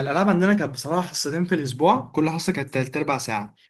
الالعاب عندنا كانت بصراحه حصتين في الاسبوع كل حصه كانت تلت اربع ساعه مم.